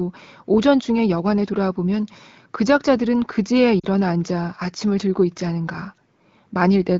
오전 중에 여관에 돌아와 보면 그작자들은 그제야 일어나 앉아 아침을 들고 있지 않은가. 만일 내가